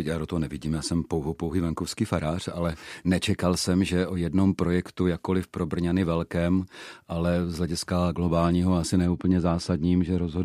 vidět, já do toho nevidím, já jsem pouho, pouhý venkovský farář, ale nečekal jsem, že o jednom projektu, jakkoliv pro Brňany velkém, ale z hlediska globálního asi neúplně zásadním, že